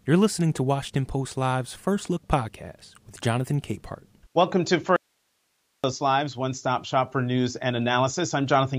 You're listening to Washington Post Live's First Look podcast with Jonathan Capehart. Welcome to First Post Live's one stop shop for news and analysis. I'm Jonathan